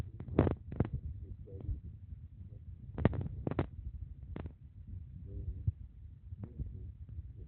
egirae aibelekeny te Kenya.